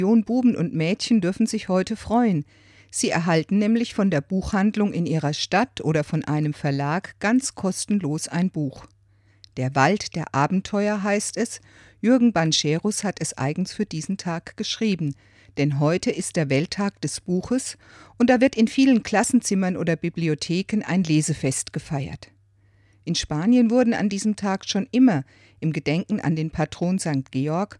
Million Buben und Mädchen dürfen sich heute freuen. Sie erhalten nämlich von der Buchhandlung in ihrer Stadt oder von einem Verlag ganz kostenlos ein Buch. Der Wald der Abenteuer heißt es. Jürgen Banscherus hat es eigens für diesen Tag geschrieben. Denn heute ist der Welttag des Buches und da wird in vielen Klassenzimmern oder Bibliotheken ein Lesefest gefeiert. In Spanien wurden an diesem Tag schon immer im Gedenken an den Patron St. Georg